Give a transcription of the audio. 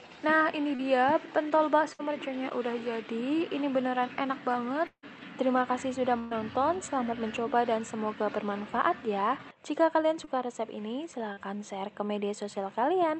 Nah, ini dia pentol bakso merconnya udah jadi. Ini beneran enak banget. Terima kasih sudah menonton, selamat mencoba dan semoga bermanfaat ya. Jika kalian suka resep ini, silahkan share ke media sosial kalian.